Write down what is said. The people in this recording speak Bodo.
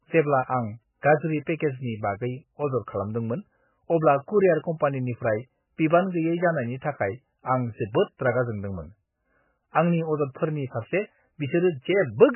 जेब्ला आं गाज्रि पेकेजनि बागै अजद खालामदोंमोन अब्ला कुरियर कम्पानिनिफ्राय बिबान गैयै जानायनि थाखाय आं जोबोद रागा जोंदोंमोन। आंनि अजदफोरनि फारसे बिसोरो जेबो